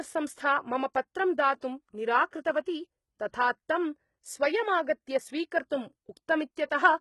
संस्था मम पत्रं दातुं निराकृतवती तथा तं स्वयमागत्य स्वीकर्तुं उक्तमित्यतः